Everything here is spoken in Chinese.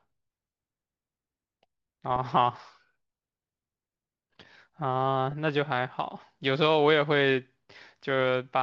啊哈啊，那就还好。有时候我也会就是